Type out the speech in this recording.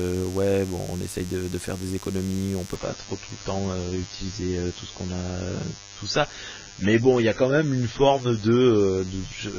ouais, bon, on essaye de, de, faire des économies, on peut pas trop tout le temps utiliser tout ce qu'on a, tout ça. Mais bon, il y a quand même une forme de, je, ne